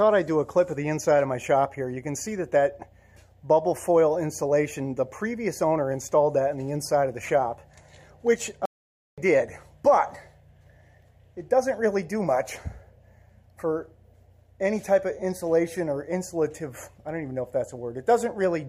thought I'd do a clip of the inside of my shop here. You can see that that bubble foil insulation, the previous owner installed that in the inside of the shop, which did, but it doesn't really do much for any type of insulation or insulative, I don't even know if that's a word. It doesn't really